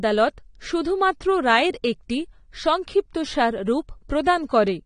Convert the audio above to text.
আদালত শুধুমাত্র রায়ের একটি সংক্ষিপ্তসার রূপ প্রদান করে।